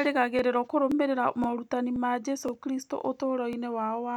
merĩgagĩrĩrũo kũrũmĩrĩra morutani ma Jesũ Kristo ũtũũro-inĩ wao wa